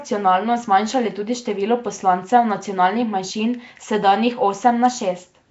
proporcionalno zmanjšali tudi število poslancev nacionalnih manjšin s sedanjih osem na šest.